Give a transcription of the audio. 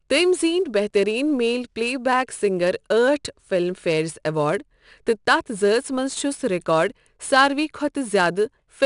تٔمۍ زیٖنۍ بہترین میل پلے بیک سِنگر أٹھ فِلم فیر اٮ۪وارڈ تہٕ تَتھ ذٲژ منٛز چھُس رِیکارڈ ساروےٕ کھۅتہٕ زیادٕ